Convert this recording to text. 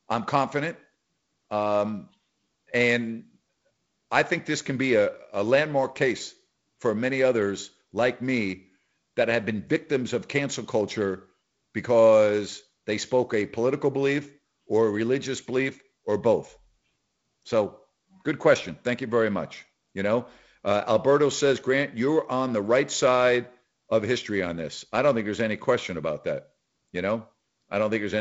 i'm confident um, and i think this can be a, a landmark case for many others like me that have been victims of cancel culture because they spoke a political belief or a religious belief or both. So, good question. Thank you very much. You know, uh, Alberto says, Grant, you're on the right side of history on this. I don't think there's any question about that. You know, I don't think there's